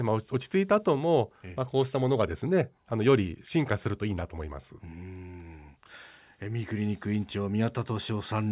まあ、落ち着いた後も、まあ、こうしたものがですねあのより進化するといいなと思います。えミークリニック院長宮田敏夫さん